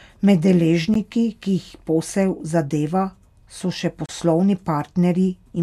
Med deležniki, ki jih posel zadeva, so še poslovni partnerji